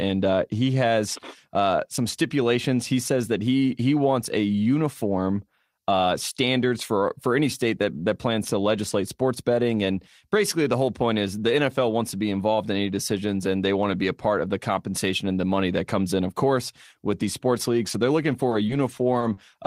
and uh, he has uh, some stipulations. He says that he he wants a uniform uh, standards for for any state that that plans to legislate sports betting. And basically, the whole point is the NFL wants to be involved in any decisions, and they want to be a part of the compensation and the money that comes in, of course, with these sports leagues. So they're looking for a uniform